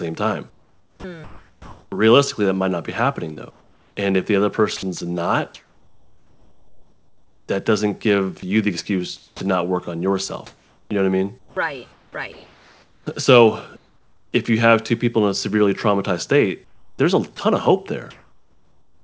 same time. Mm. Realistically, that might not be happening though. And if the other person's not, that doesn't give you the excuse to not work on yourself. You know what I mean? Right, right. So if you have two people in a severely traumatized state, there's a ton of hope there.